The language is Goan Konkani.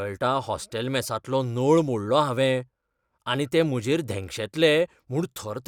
नकळटां हॉस्टेल मेसांतलो नळ मोडलो हांवें आनी ते म्हजेर धेंगशेतले म्हूण थर्त